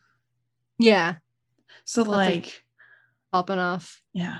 Yeah. So, like, popping off. Yeah.